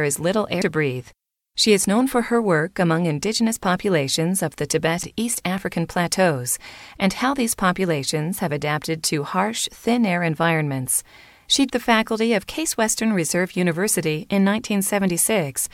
is little air to breathe. She is known for her work among indigenous populations of the Tibetan, and East African plateaus, and how these populations have adapted to harsh, thin air environments. She the faculty of Case Western Reserve University in 1976,